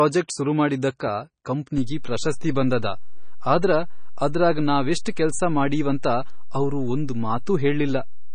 project ಸುರುಮಾಡಿದ್ದಕ್ಕ ಕಂಪ್ನಿಗಿ ಪ್ರಶಸ್ತಿ ಬಂದದ ಆದ್ರ ಅದ್ರಾಗ್ ನಾವೆಷ್ಟ್ ಕೆಲ್ಸಾ ಮಾಡೀವಂತ ಅವ್ರು ಒಂದ್ ಮಾತೂ ಹೇಳ್ಲಿಲ್ಲ